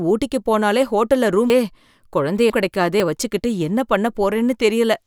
ஊட்டிக்கு போனாலே ஹோட்டல்ல ரூம் கிடைக்காதே, குழந்தையை வச்சிக்கிட்டு என்ன பண்ண போறேன்னு தெரியல.